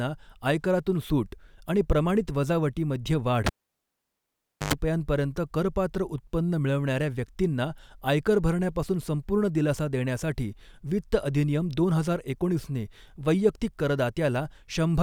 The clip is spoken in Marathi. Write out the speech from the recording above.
आयकरातून सूट आणि प्रमाणित वजावटीमध्ये वाढ, रुपयांपर्यंत करपात्र उत्पन्न मिळविणाऱ्या व्यक्तींना आयकर भरण्यापासून संपूर्ण दिलासा देण्यासाठी वित्त अधिनियम, दोन हजार एकोणीसने वैयक्तिक करदात्याला शंभर